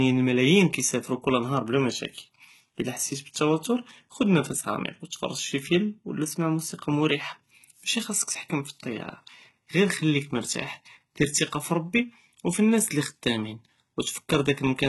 קאינין מיליונים קיסאפרו כל נהאר בלא מושקל, אלא חסת בתוטור, חד נפס עמיק ו תפרג פי פילם ו לה אסמע מוזיקה מוריחה, משי חסכ תחכם פי אלטיארה, ג'יר חלי כמרتاح, דיר תיקה פי רבי ו פי הנאס אלחאדמין, ו תפקר דאק אלמקן